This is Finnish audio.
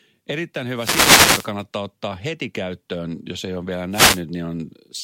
Erittäin hyvä sivusto, joka kannattaa ottaa heti käyttöön, jos ei ole vielä nähnyt, niin on